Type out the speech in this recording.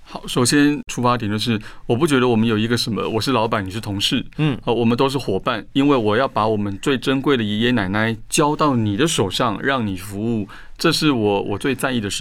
首先，出发点就是，我不觉得我们有一个什么，我是老板，你是同事，嗯，我们都是伙伴，因为我要把我们最珍贵的爷爷奶奶交到你的手上，让你服务，这是我我最在意的事